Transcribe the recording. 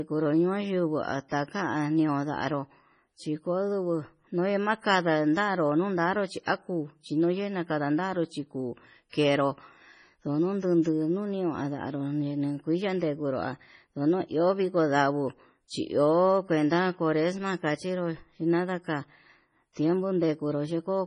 ñoo yuu ndungua takani ño'o ndanró chikondungu noe nakara nondanro chi akuu chinoyena kandan ndanró chikuu kenró, ndondon tutun ndunikanda ndanro ninikuiya ndengunroa no ihviko ndanguo chi iho kuenta cuaresma kachinró inandaka tiempo ndikonró